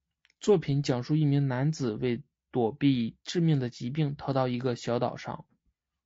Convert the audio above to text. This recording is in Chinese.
作品讲述一名男子为躲避致命的疾病逃到一个小岛上。